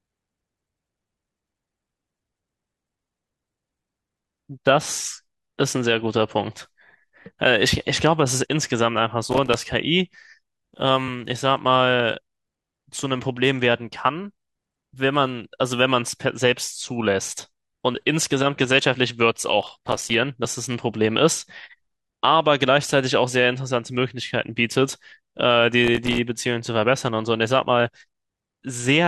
Das ist ein sehr guter Punkt. Äh, ich, ich glaube, es ist insgesamt einfach so, dass KI, ähm, ich sag mal, zu einem Problem werden kann, wenn man, also wenn man es selbst zulässt. Und insgesamt gesellschaftlich wird es auch passieren, dass es ein Problem ist, aber gleichzeitig auch sehr interessante Möglichkeiten bietet, äh, die, die Beziehungen zu verbessern und so. Und ich sag mal, sehr